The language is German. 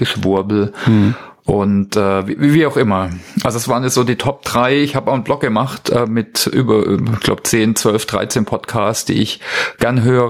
Geschwurbel. Hm. Und äh, wie, wie, auch immer. Also es waren jetzt so die Top drei. Ich habe auch einen Blog gemacht äh, mit über, ich glaube, 10, 12, 13 Podcasts, die ich gern